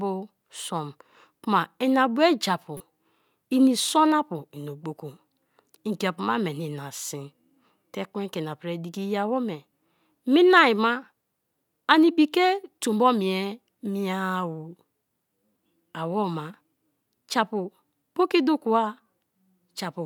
bu sam kma ina buere japu ini sono-apu ina gboku ngiapu na meni ina sin te ekwen ke ina prit diki iya wome minat ma ina ibikez tombo mie miea-o, awoma japu poki dukoai, japu